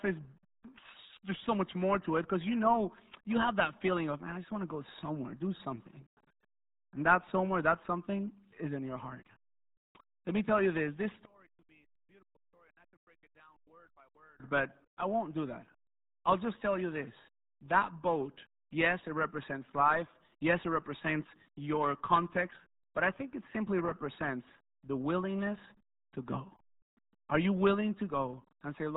is there's so much more to it because you know you have that feeling of, man, I just want to go somewhere, do something. And that somewhere, that something is in your heart. Let me tell you this this story to me, it's a beautiful story, and I could break it down word by word, but I won't do that. I'll just tell you this that boat, yes, it represents life, yes, it represents your context, but I think it simply represents the willingness to go. Are you willing to go and say,